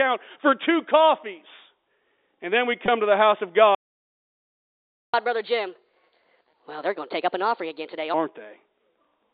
account for two coffees. And then we come to the house of God, Brother Jim. Well, they're going to take up an offering again today, aren't they?